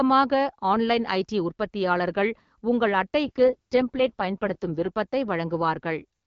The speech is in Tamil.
வழக்கமாக, ஆன்லைன் ஐடி உற்பத்தியாளர்கள் உங்கள் அட்டைக்கு டெம்ப்ளேட் பயன்படுத்தும் விருப்பத்தை வழங்குவார்கள்.